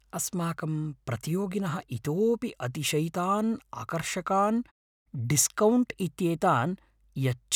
अस्माकं प्रतियोगिनः इतोपि अतिशयितान् आकर्षकान् डिस्कौण्ट् इत्येतान्